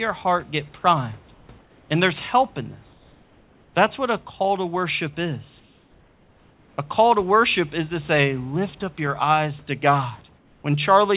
your heart get primed. And there's help in this. That's what a call to worship is. A call to worship is to say, lift up your eyes to God. When Charlie